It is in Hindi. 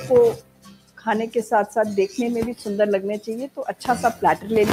को खाने के साथ साथ देखने में भी सुंदर लगने चाहिए तो अच्छा सा प्लेटर ले